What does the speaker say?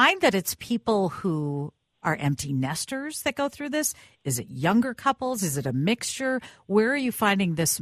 that it's people who are empty nesters that go through this? Is it younger couples? Is it a mixture? Where are you finding this